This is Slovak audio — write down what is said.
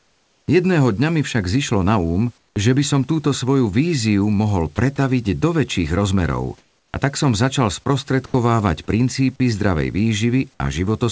Jedného dňa mi však zišlo na úm, um, že by som túto svoju víziu mohol pretaviť do väčších rozmerov a tak som začal sprostredkovávať princípy zdravej výživy a